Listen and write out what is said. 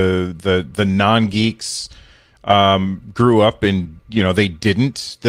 the the the non geeks um, grew up and you know they didn't? The